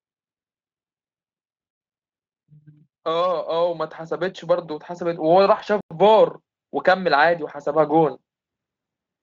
اه اه وما اتحسبتش برضه اتحسبت وهو راح شاف فار وكمل عادي وحسبها جون